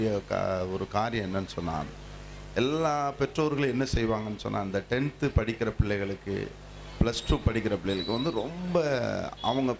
கா ஒரு காரியம் என்னன்னு சொன்னான் எல்லா பெற்றோர்களும் என்ன செய்வாங்கன்னு சொன்னால் அந்த டென்த்து படிக்கிற பிள்ளைகளுக்கு ப்ளஸ் டூ படிக்கிற பிள்ளைகளுக்கு வந்து ரொம்ப அவங்க